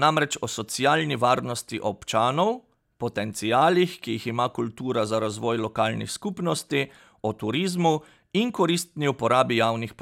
namreč o socialni varnosti občanov, potencialih, ki jih ima kultura za razvoj lokalnih skupnosti, o turizmu in koristni uporabi javnih